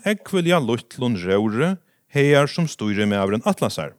ekvelja luttlun røyre heier som styrer med avren atlasar.